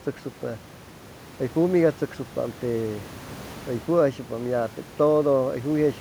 fumigachʉcsucpa te hʉy pʉjaysucpaam ya te todo hʉy juyjaysucpa